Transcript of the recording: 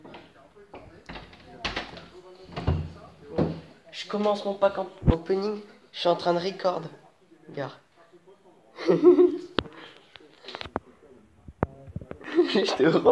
Je commence mon pack en opening, je suis en train de record. Regarde. je te